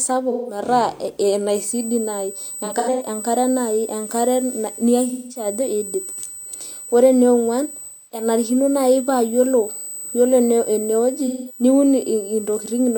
sapuk metaa. enkare niyakikisha ajo